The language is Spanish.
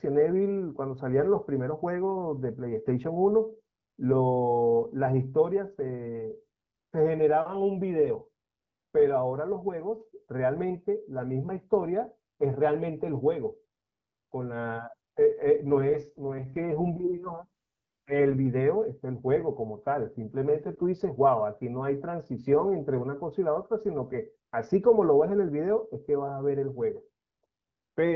Resident Evil, cuando salían los primeros juegos de PlayStation uno lo- las historias se, se generaban un video, pero ahora los juegos, realmente la misma historia es realmente el juego, con la, eh, eh, no es, no es que es un video. El video es el juego como tal. Simplemente tú dices, wow, aquí no hay transición entre una cosa y la otra, sino que así como lo ves en el video, es que vas a ver el juego.